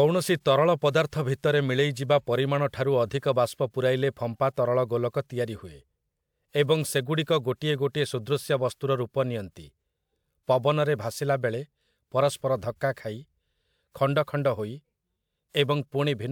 କୌଣସି ତରଳ ପଦାର୍ଥ ଭିତରେ ମିଳେଇଯିବା ପରିମାଣଠାରୁ ଅଧିକ ବାଷ୍ପ ପୂରାଇଲେ ଫମ୍ପା ତରଳ ଗୋଲକ ତିଆରି ହୁଏ, ଏବଂ ସେଗୁଡ଼ିକ ଗୋଟିଏ ଗୋଟିଏ ସୁଦୃଶ୍ୟ ବସ୍ତୁର ରୂପ ନିଅନ୍ତି, ପବନରେ ଭାସିଲା ବେଳେ ପରସ୍ପର ଧକ୍କା ଖାଇ, ଖଣ୍ଡଖଣ୍ଡ ହୋଇ, ଏବଂ ପୁଣି